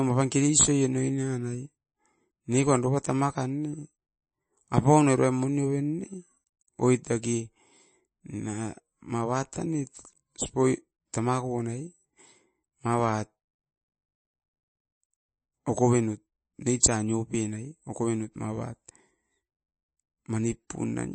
apan kerisoien nekoan dova tama kan ne, apaun nuai ruran monioven ne, oit dake mava tan ne tamakon mava oko benut nature nio pen ai, oko benut mavat. Manip pun na